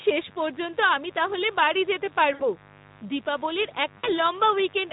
শেষ পর্যন্ত আমি তাহলে বাড়ি যেতে পারবো। দীপাবলীর একটা লম্বা উইকেণ্ড